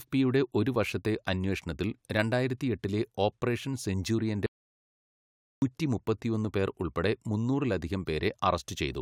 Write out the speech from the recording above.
എ.എഫ്.പിയുടെ ഒരു വർഷത്തെ അന്വേഷണത്തിൽ രണ്ടായിരത്തിയെട്ടിലെ ഓപ്പറേഷൻ സെഞ്ചൂറിയൻ്റെ നൂറ്റി മുപ്പത്തിയൊന്ന് പേർ ഉൾപ്പെടെ മുന്നൂറിലധികം പേരെ അറസ്റ്റ് ചെയ്തു.